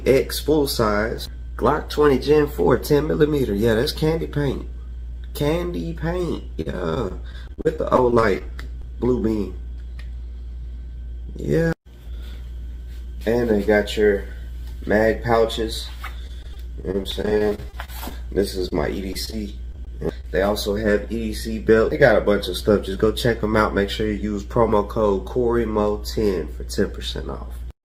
full size. Glock 20 Gen 4 10 millimeter. Yeah, that's candy paint. Candy paint, yeah. With the Olight blue beam. Yeah. And they got your mag pouches. You know what I'm saying? This is my EDC. They also have EDC belt. They got a bunch of stuff. Just go check them out. Make sure you use promo code Corymo 10 for 10% off.